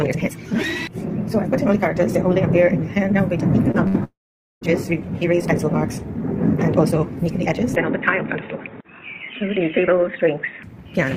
I put in all the characters, they're holding a beer in hand. Now we're going up images, erase pencil marks, and also neaten the edges, then all the tiles on the floor. So the tables, drinks, piano,